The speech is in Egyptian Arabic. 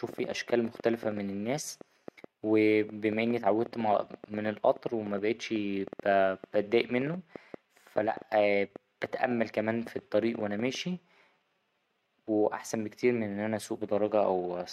فيه أشكال مختلفة من الناس وبما إني اتعودت من القطر ومبقتش بتضايق منه فا لا بتأمل كمان في الطريق وأنا ماشي وأحسن بكتير من إن أنا أسوق بدراجة أو